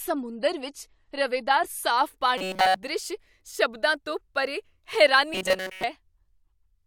ਸਮੁੰਦਰ ਵਿੱਚ ਰਵੇਦਾਰ ਸਾਫ਼ ਪਾਣੀ ਦਾ ਦ੍ਰਿਸ਼ ਸ਼ਬਦਾਂ ਤੋਂ ਪਰੇ ਹੈਰਾਨੀਜਨਕ ਹੈ!